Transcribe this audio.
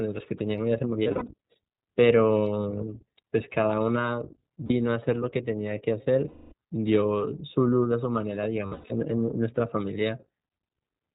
de los que teníamos ya se murieron, pero pues cada una vino a hacer lo que tenía que hacer, dio su luz a su manera, digamos que en, en nuestra familia,